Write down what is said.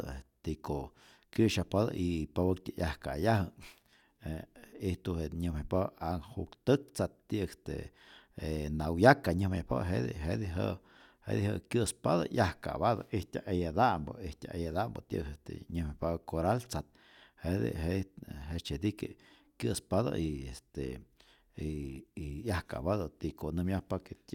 e tiko kyä'syajpatä y papäktä 'yajka'yajä, je ijtu je nyäjmayajpapä anhjuktäk tzat tiyä'k este e nauyaka nyäjmayajpapä jete jete jä'ä, jetij jetij jä'ä kyä'spatä 'yajka'patä, ijtyaj eyata'mpä ijtyaj eyata'mpä ti'yäk este nyäjmayjapapä koral tzat, jete jetij jejtzyetike, kyä'spatä y este y y 'yajka'patä, tiko nämyajpa que